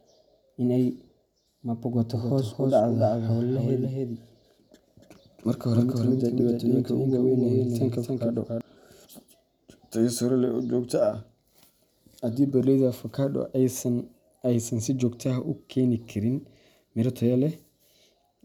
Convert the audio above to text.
in ay maboqato ama hoos u dhacdo hawlaheedii. Marka hore, mid ka mid ah dhibaatooyinka ugu weyn waa helitaanka avocado tayo sare leh oo joogto ah. Haddii beeraleyda avocado aysan si joogto ah u keeni karin miro tayo leh,